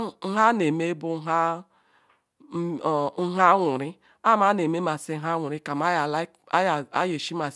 anaeme bu nha awun ham anemaji n ha awiri kam aye shie mesi